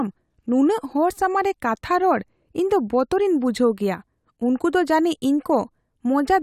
ᱱᱩᱱᱟᱹᱜ ᱦᱚᱲ ᱥᱟᱢᱟᱝ ᱨᱮ ᱠᱟᱛᱷᱟ ᱨᱚᱲ ᱤᱧ ᱫᱚ ᱵᱚᱛᱚᱨᱤᱧ ᱵᱩᱡᱷᱦᱟᱹᱣ ᱜᱮᱭᱟ ᱾ ᱩᱝᱠᱩ ᱫᱚ ᱡᱟᱹᱱᱤᱡ ᱤᱧ ᱠᱚ ᱢᱚᱡᱟ